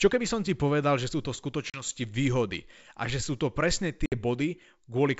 čo keby som ti povedal, že sú to v skutočnosti výhody a že sú to presne tie body, kvôli